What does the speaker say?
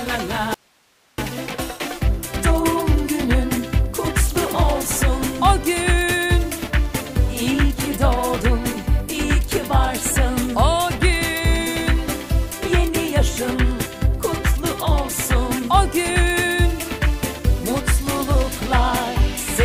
yaşın kutlu olsun o gün Mutluluklar